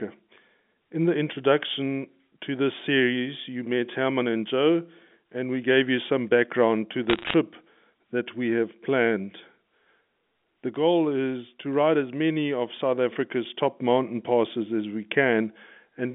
In the introduction to this series, you met Hermann and Joe, and we gave you some background to the trip that we have planned. The goal is to ride as many of South Africa's top mountain passes as we can and